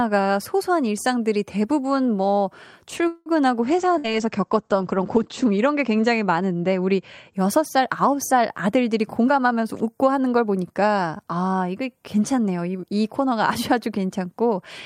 두나가 소소한 일상들이 대부분 뭐 출근하고 회사 내에서 겪었던 그런 고충 이런 게 굉장히 많은데 우리 6살, 9살 아들들이 공감하면서 웃고 하는 걸 보니까 아, 이거 괜찮네요. 이, 이 코너가 아주 아주 괜찮고